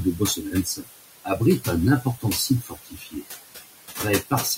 de Bossonnens abrite un important site fortifié, très partiellement